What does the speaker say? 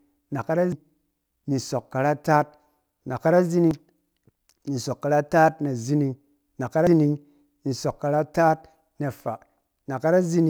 anakat ni nsɔk karataat, anakat azining ni nsɔk karataat na zining, anakat azining ni nsɔk karataat na faa, anakat azining